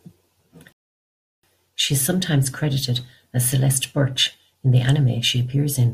She is sometimes credited as Celeste Burch in the anime she appears in.